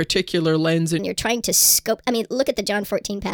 particular lens and you're trying to scope, I mean, look at the John 14